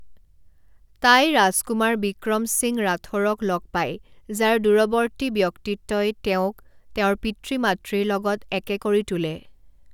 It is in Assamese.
তাই ৰাজকুমাৰ বিক্ৰম সিং ৰাথোৰক লগ পায় যাৰ দূৰৱৰ্তী ব্যক্তিত্বই তেওঁক তেওঁৰ পিতৃ মাতৃৰ লগত একে কৰি তোলে।